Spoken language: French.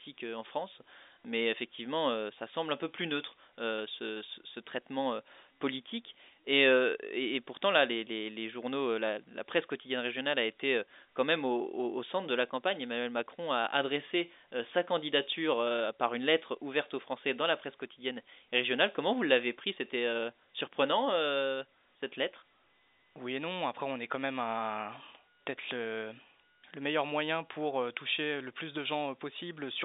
euh, en France, mais effectivement, euh, ça semble un peu plus neutre, ce, traitement politique. Et, pourtant, là, les, journaux, la, presse quotidienne régionale a été quand même au, centre de la campagne. Emmanuel Macron a adressé sa candidature par une lettre ouverte aux Français dans la presse quotidienne régionale. Comment vous l'avez pris C'était surprenant, cette lettre oui et non. Après, on est quand même peut-être le, meilleur moyen pour euh, toucher le plus de gens euh, possible,